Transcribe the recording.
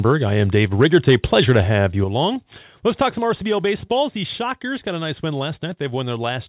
I am Dave Rigger. a pleasure to have you along. Let's talk some RCBL baseballs. The Shockers got a nice win last night. They've won their last